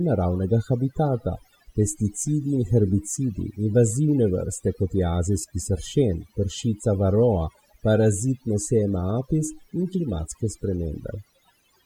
naravnega habitata, pesticidi in herbicidi, invazivne vrste, kot je azijski sršen, pršica varroa, parazit nosema apis in klimatske spremembe.